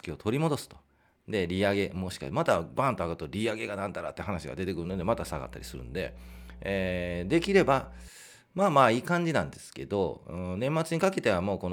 着きを取り戻すと。で、利上げ、もしかまたバーンと上がると利上げがなんたらって話が出てくるので、また下がったりするんで、えー、できれば、まあまあいい感じなんですけど、うん、年末にかけてはもうこ